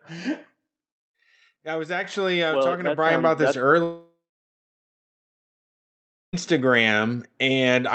I was actually I uh, was well, talking to Brian um, about this earlier. Instagram and I